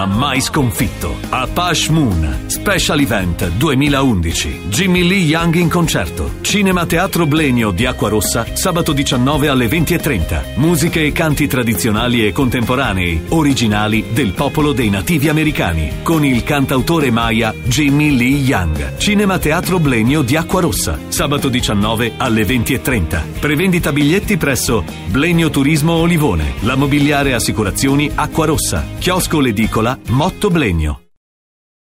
mai sconfitto. Apache Moon. Special Event 2011. Jimmy Lee Young in concerto. Cinema Teatro Blenio di Acqua Rossa, sabato 19 alle 20.30. Musiche e canti tradizionali e contemporanei, originali del popolo dei nativi americani. Con il cantautore maya Jimmy Lee Young. Cinema Teatro Blenio di Acqua Rossa, sabato 19 alle 20.30. Prevendita biglietti presso Blegno Turismo Olivone, la mobiliare assicurazioni Acqua Rossa, chiosco l'edicola Motto Blegno.